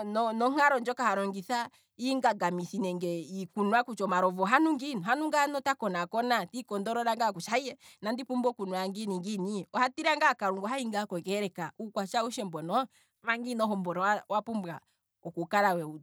no- nonkalo ndjoka ha longitha iingangamithi nenge iikunwa kutya ohanu ngiini, ohanu ngaa ta konaakona, tii control ngaa kutya aye, inandi pumbwa okunwa ngiini ngini, oha tila ngaa kalunga, ohahi kongeleka, uukwatya awushe mbono manga ino hombolwa owa pumbwa oku kala